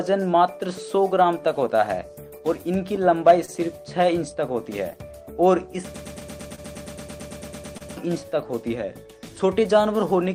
वजन मात्र 100 ग्राम तक होता है और इनकी लंबाई सिर्फ 6 इंच तक होती है और इसकी इंच तक होती है छोटे जानवर होने